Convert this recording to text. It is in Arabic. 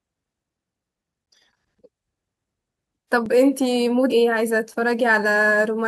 طب انتي مودك ايه عايزة تتفرجي على